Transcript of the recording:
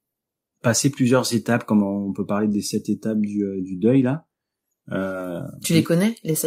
passer plusieurs étapes, comme on peut parler des sept étapes du, euh, du deuil là. Euh, tu les connais les sept